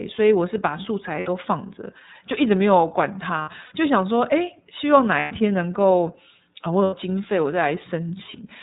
所以我是把素材都放着，就一直没有管它。就想说，哎，希望哪天能够啊，我经费，我再来申请。